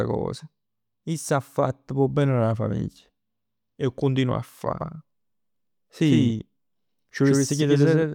cose. Iss 'a fatt p' 'o ben d' 'a famiglia. E 'o continua a fa. Sì ci vuless chier se